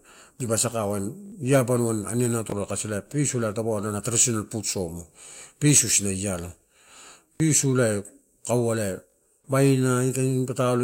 dipa saka wain year banuai aniani na atorola, kasi pisu ela ada traditional food soma. Pisu isi na iala, pisu ela kaua ela baina ini kain patalo,